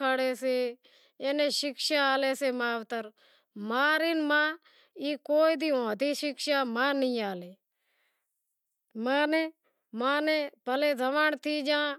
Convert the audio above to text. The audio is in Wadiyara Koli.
ڈیکھاڑیشے اینے شکھشا ہالی شے مائتر، کوئی شکھشا ما نیں ہالے ما نیں بھلیں زوانڑ تھی گیا